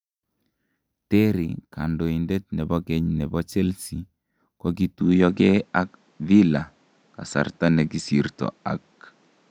Terry kandoindet nebo keny nebo Chelsea , kokituyokee ak Villa kasarta nekisirto ak